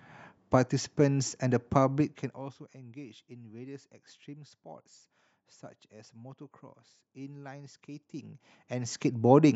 participants and the public can also engage in various extreme sports such as motocross inline skating and skateboarding